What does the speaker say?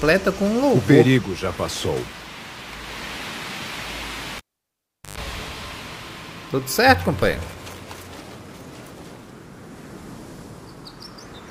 completa com um louvor. O perigo já passou. Tudo certo, companheiro?